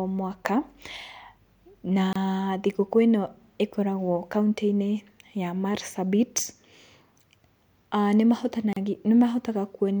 mwaka, na thigũkũ ĩno ĩkoragwo kauntĩ-inĩ ya Marsabit. Nĩmahotaga kuoni